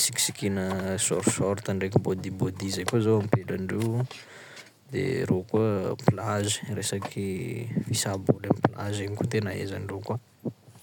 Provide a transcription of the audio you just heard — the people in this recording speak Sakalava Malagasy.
fisikisikina shor-short ndraiky bôdy-bôdy zay koa zao ampelandreo, de reo koa plage, resaky fisaboly am' plage egny koa tena ahaiza andreo koa.